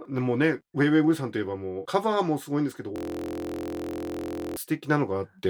もねウェイウェイブさんといえばもうカバーもすごいんですけど素敵なのがあって